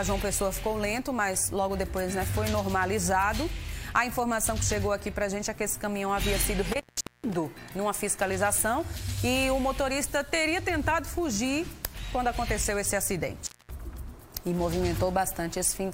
João Pessoa ficou lento, mas logo depois né, foi normalizado. A informação que chegou aqui para a gente é que esse caminhão havia sido retido numa fiscalização e o motorista teria tentado fugir quando aconteceu esse acidente e movimentou bastante esse fim de